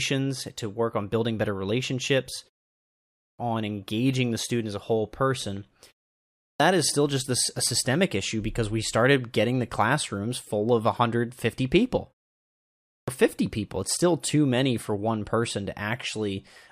motivations, to work on building better relationships, on engaging the student as a whole person. that is still just a systemic issue because we started getting the classrooms full of 150 people, 50 people. It's still too many for one person to actually